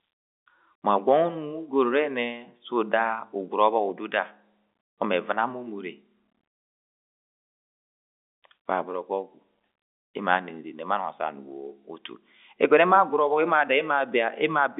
ma gwong unong ugoro urẹ ne sẹ uda ugwura ọbọk ududa mọm ẹvtna mọ umo urre, babọrọ ga ọgwu emo ara anenere nẹ emo anọng assẹ anugo utu, ẹgọnọ yẹ emo agwura ọbọk emo abe